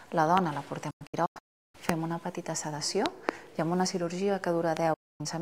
la dona la portem a quiròfan, fem una petita sedació i amb una cirurgia que dura 10-15